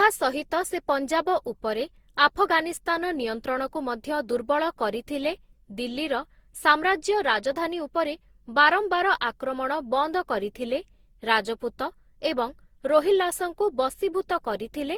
ସହିତ ସେ ପଞ୍ଜାବ ଉପରେ ଆଫଗାନିସ୍ତାନ ନିୟନ୍ତ୍ରଣକୁ ମଧ୍ୟ ଦୁର୍ବଳ କରିଥିଲେ, ଦିଲ୍ଲୀର ସାମ୍ରାଜ୍ୟ ରାଜଧାନୀ ଉପରେ ବାରମ୍ବାର ଆକ୍ରମଣ ବନ୍ଦ କରିଥିଲେ, ରାଜପୁତ ଏବଂ ରୋହିଲ୍ଲାସଙ୍କୁ ବଶୀଭୂତ କରିଥିଲେ